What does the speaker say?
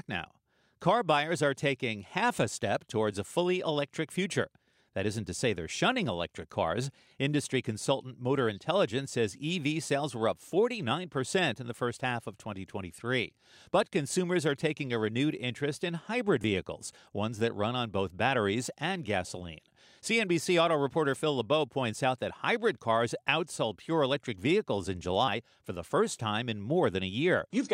Schacknow. Car buyers are taking half a step towards a fully electric future. That isn't to say they're shunning electric cars. Industry consultant Motor Intelligence says EV sales were up 49% in the first half of 2023. But consumers are taking a renewed interest in hybrid vehicles, ones that run on both batteries and gasoline. CNBC auto reporter Phil LeBeau points out that hybrid cars outsold pure electric vehicles in July for the first time in more than a year. You've